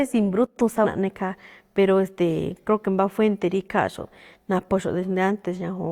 vez i̱mbrúthun naꞌne khaa, pero e̱ste̱e̱, creo que va fuente rí kháanꞌxo̱ꞌ naphoxo̱ꞌ desde antes ñajuun